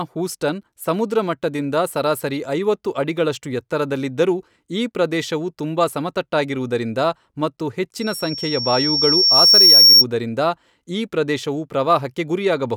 Houston, ಸಮುದ್ರ ಮಟ್ಟದಿಂದ ಸರಾಸರಿ ಐವತ್ತು ಅಡಿಗಳಷ್ಟು ಎತ್ತರದಲ್ಲಿದ್ದರೂ ಈ ಪ್ರದೇಶವು ತುಂಬಾ ಸಮತಟ್ಟಾಗಿರುವುದರಿಂದ ಮತ್ತು ಹೆಚ್ಚಿನ ಸಂಖ್ಯೆಯ ಬಾಯೂಗಳು ಆಸರೆಯಾಗಿರುವುದರಿಂದ ಈ ಪ್ರದೇಶವು ಪ್ರವಾಹಕ್ಕೆ ಗುರಿಯಾಗಬಹುದು.